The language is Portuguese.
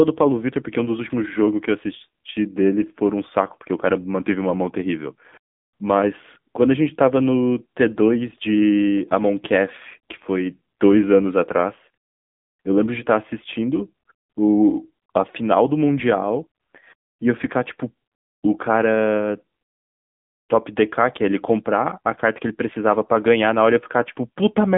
o do Paulo Vitor, porque um dos últimos jogos que eu assisti dele foram um saco, porque o cara manteve uma mão terrível. Mas quando a gente tava no T2 de Amon Kef, que foi dois anos atrás, eu lembro de estar tá assistindo o, a final do Mundial e eu ficar tipo, o cara top DK, que é ele comprar a carta que ele precisava para ganhar na hora eu ficar tipo, puta